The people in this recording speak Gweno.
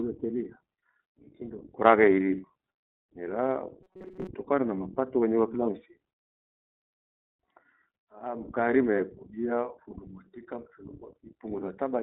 shule tenigha ni kindo koraghaeirima, mera itokana na mapato yenye ya kila msimu. mkarime yekubiha fundu mwitika findu bwa ipughutha tha